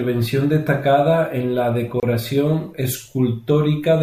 intervención destacada en la decoración escultórica